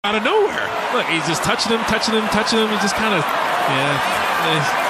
out of nowhere. Look, he's just touching him, touching him, touching him. He's just kind of, yeah.